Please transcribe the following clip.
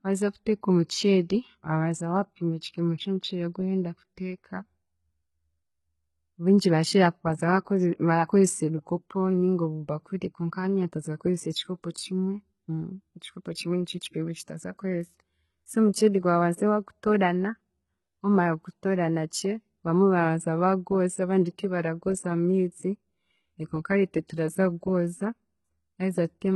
Waaza kiteeka omuceeri, orabanza waapima ekipimo ky'omuceeri ogu orenda kuteeka, bingi barakira kubanza bakoze barakoresa ebikopo ninga obubakuri konka hanuuya twaza kukozesa ekikopo kimwe, ekikopo kimwe nikyo kipimo eki twaza kukoresa so omuceeri gwawe obanze waagutoorana, waamara kugutoorana gye, bamwe barabanza bagwoza abandi tibaragwoza mu miizi konka nitwe turaza kugwonza, naaheza tute